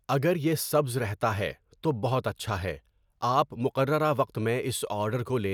اگر یہ سبز رہتا ہے، تو بہت اچھا ہے، آپ مقررہ وقت میں اس آرڈر کو لینے